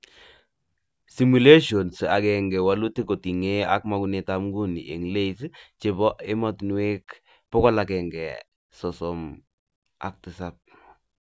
Simulation 1 walutik kotingee ak mogunetab nguni eng LAYS chebo ematinwek 157